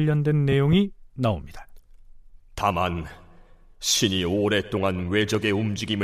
관련된 내용이 나옵니다. 다만 신이 오랫동안 외적의 움직임을